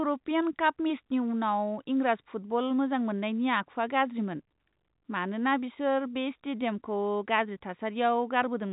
European cup मेचनि उनाव इंराज फुटबल मोजां मोन्नायनि आखुआ गाज्रिमोन, मानोना बिसोर बे स्टेडियामखौ गाज्रि थासारियाव गारबोदोंमोन।